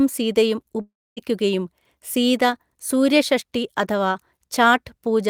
സീതയും ഉപവസിക്കുകയും, സീത സൂര്യഷഷ്ഠി അഥവാ ഛാഠ് പൂജ